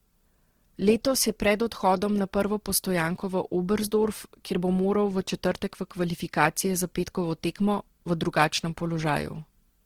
Letos je pred odhodom na prvo postojanko v Oberstdorf, kjer bo moral v četrtek v kvalifikacije za petkovo tekmo, v drugačnem položaju.